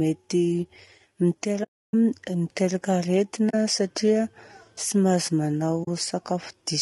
mety miteraka, miteraka aretina satria tsy mahazo manao sakafo